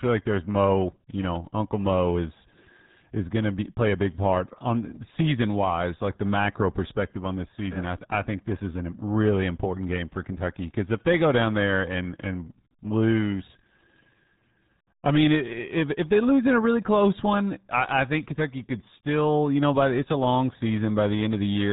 feel like there's Mo. You know, Uncle Mo is is going to be play a big part on season wise, like the macro perspective on this season. Yeah. I, th- I think this is a really important game for Kentucky because if they go down there and and lose I mean, if if they lose in a really close one, I, I, think Kentucky could still, you know, by the, it's a long season. By the end of the